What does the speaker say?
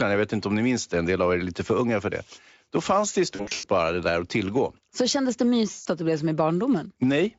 Jag vet inte om ni minns det, en del av er är lite för unga för det. Då fanns det i stort sett bara det där att tillgå. Så kändes det mysigt att det blev som i barndomen? Nej,